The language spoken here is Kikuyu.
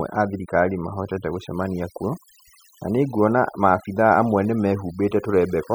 a thirikari mahotete gũcamania kuo, na nĩ nguona maabitha amwe nĩ mehumbĩte tũrembeko,